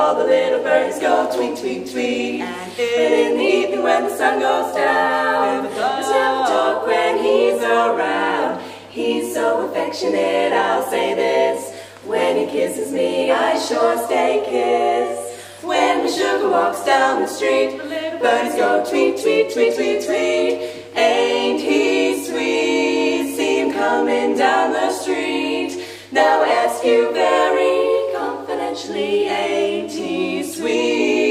all the little birds go tweet, tweet, tweet. And in the evening when the sun goes down, there's never talk when he's around. He's so affectionate, I'll say this. When he kisses me, I sure stay kissed. When the Sugar walks down the street, birdies go tweet, tweet, tweet, tweet, tweet. Ain't he sweet? See him coming down the street. Now I ask you very confidentially, ain't he sweet?